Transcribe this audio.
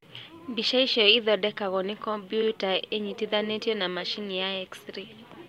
Mbica icio ĩthondekagwo nĩ kombyuta ĩnyitithanĩtio na macini ya x ray.